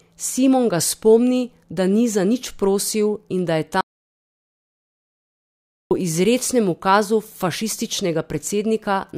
Simon ga spomni, da ni za nič prosil in da je tam po izrecnem ukazu fašističnega predsednika